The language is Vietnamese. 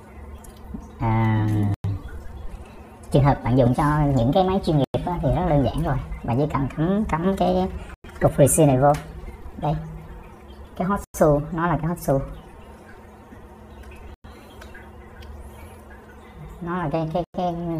à, trường hợp bạn dùng cho những cái máy chuyên nghiệp thì rất đơn giản rồi bạn chỉ cần cắm cắm cái cục free này vô đây cái hot shoe nó là cái hot shoe nó là cái cái cái